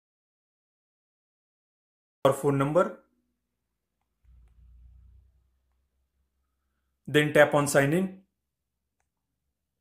or phone number. Then tap on sign in